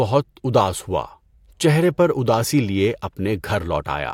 بہت اداس ہوا، چہرے پر اداسی لیے اپنے گھر لوٹ آیا۔